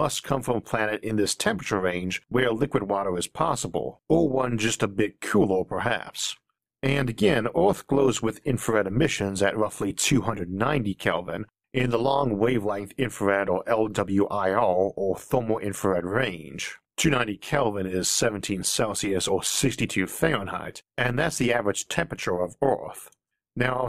must come from a planet in this temperature range where liquid water is possible, or one just a bit cooler perhaps. And again, Earth glows with infrared emissions at roughly 290 Kelvin, in the long wavelength infrared or LWIR or thermal infrared range. 290 Kelvin is 17 Celsius or 62 Fahrenheit, and that's the average temperature of Earth. Now, our